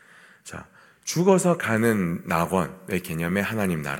자, 죽어서 가는 낙원의 개념의 하나님 나라.